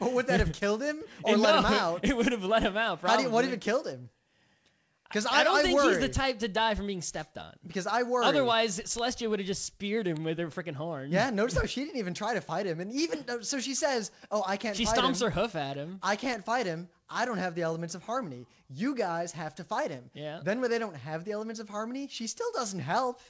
but would that have killed him or let no, him out? It would have let him out. Probably. You, what if it killed him? Because I, I, don't I think worry. he's the type to die from being stepped on. Because I worry. Otherwise, Celestia would have just speared him with her freaking horn. Yeah, notice how she didn't even try to fight him. And even so, she says, "Oh, I can't." She stomps him. her hoof at him. I can't fight him. I don't have the elements of harmony. You guys have to fight him. Yeah. Then when they don't have the elements of harmony, she still doesn't help.